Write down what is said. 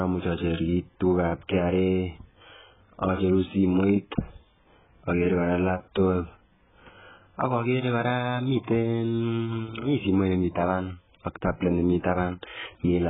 amuche acher KRA ,acheru simoit, agere koraa laptop akagere koraa miten, mi simoit nemi taban ak tablet nemi taban, mi